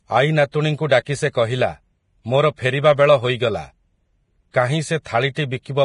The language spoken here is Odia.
ଆଈନାତୁଣୀଙ୍କୁ ଡାକି ସେ କହିଲା, ମୋର ଫେରିବାବେଳ ହୋଇଗଲା, କାହିଁ ସେ ଥାଳିଟି ବିକିବ